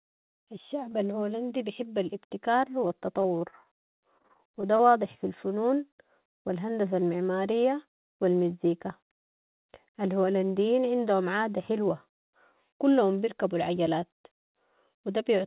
الشعب الهولندي بحب الابتكار و التطور و ده واضح في الفنون الهندسة المعمارية و المزيكا. الهولنديين عندهم عادة حلوة، كلهم بركبو العجلات و ده